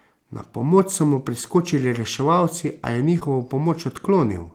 Na pomoč so mu priskočili reševalci, a je njihovo pomoč odklonil.